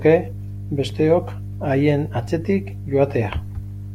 nuke, besteok haien atzetik joatea!